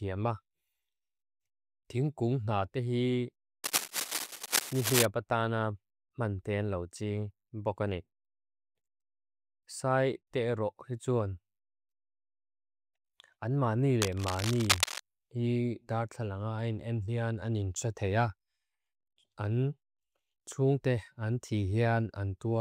thia ma. Ting kung ha tehi, nili apatana, man tehan lau ching, nbokan it. Sai teh rok, tehi tsuwan, an ma ni le, ma ni, hi dar thalangain, en thian, an in chwe teh a. An, tsung teh, an thihian, an